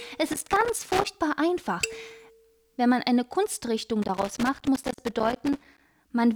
Es ist ganz furchtbar einfach. Wenn man eine Kunstrichtung daraus macht, muss das bedeuten, man